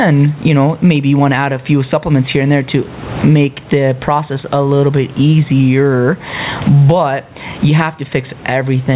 then, you know, maybe you want to add a few supplements here and there to make the process a little bit easier. But you have to fix everything.